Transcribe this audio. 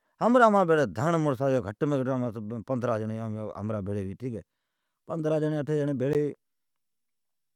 ھمرا امان بھیڑی ڈھنڑ گھٹم گھٹ ڈس پندھرین جیڑین ڈگ مڑسبھڑی ھوی ٹھیک ھی۔